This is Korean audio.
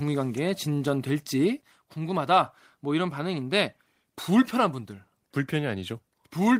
북미 관계 진전될지 궁금하다. 뭐 이런 반응인데 불편한 분들 불편이 아니죠. 불편.